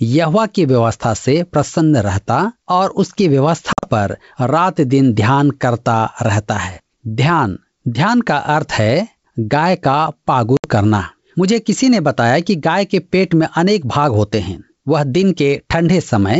यहवा की व्यवस्था से प्रसन्न रहता और उसकी व्यवस्था पर रात दिन ध्यान करता रहता है ध्यान ध्यान का अर्थ है गाय का पागुर करना मुझे किसी ने बताया कि गाय के पेट में अनेक भाग होते हैं वह दिन के ठंडे समय